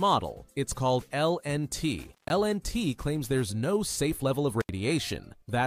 model. It's called LNT. LNT claims there's no safe level of radiation. That's